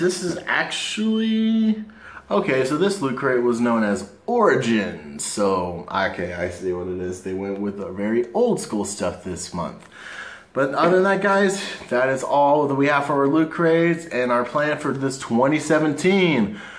this is actually, okay, so this loot crate was known as Origin. So, okay, I see what it is. They went with a very old school stuff this month. But other than that, guys, that is all that we have for our loot crates and our plan for this 2017.